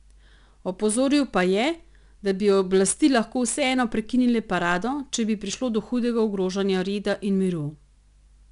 Opozoril pa je, da bi oblasti lahko vseeno prekinile parado, če bi prišlo do hudega ogrožanja reda in miru.